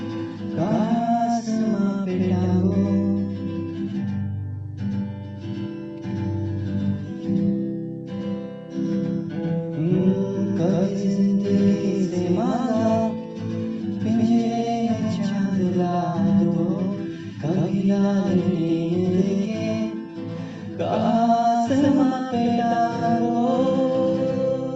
कहा आसमां पे टांगो हम्म, कभी जिंदगी से मांगा पिंजड़े में चांद ला दो कभी लाल टेन देखे कहा समा पेटा को